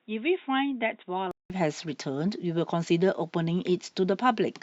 if we find that wildlife has returned we will consider opening its to the public